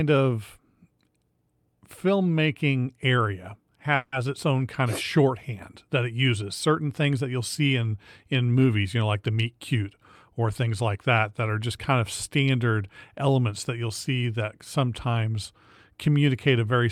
of filmmaking area has its own kind of shorthand that it uses. Certain things that you'll see in in movies, you know, like the meet cute or things like that, that are just kind of standard elements that you'll see that sometimes communicate a very